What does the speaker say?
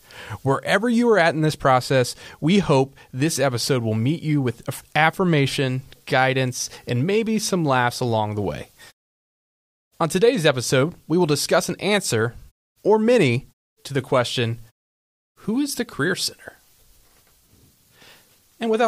Wherever you are at in this process, we hope this episode will meet you with affirmation, guidance, and maybe some laughs along the way. On today's episode, we will discuss an answer, or many, to the question Who is the Career Center? And without